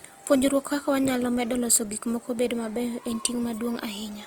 Puonjruok kaka wanyalo medo loso gik moko obed mabeyo en ting' maduong' ahinya.